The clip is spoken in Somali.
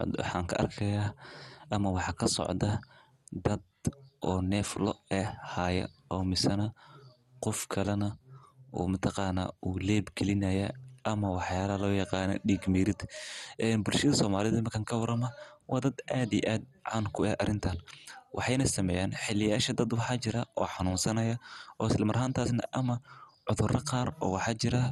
Waxa ka socdaa daad neef loo hayo, qof kalena uu dhiig gelinayo ama dhiig mirid. Bulshada Soomaaliyeed way caan ku tahay arrintan. Waxa jira daad xanuunsanaya oo cudur qabo, waxaana